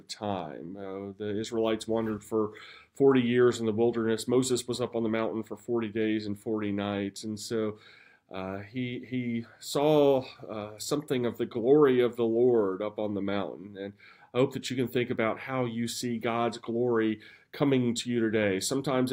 time. Uh, the Israelites wandered for 40 years in the wilderness. Moses was up on the mountain for 40 days and 40 nights. And so uh, he, he saw uh, something of the glory of the Lord up on the mountain. And I hope that you can think about how you see God's glory coming to you today. Sometimes